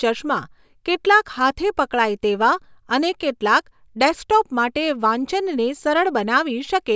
ચશ્મા, કેટલાક હાથે પકડાય તેવા અને કેટલાક ડેસ્કટોપ માટે વાંચનને સરળ બનાવી શકે